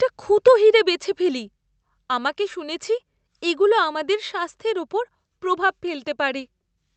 খুঁতো হীরে বেছে ফেলি। আমাকে শুনেছি এগুলো আমাদের স্বাস্থ্যের উপর প্রভাব ফেলতে পারে।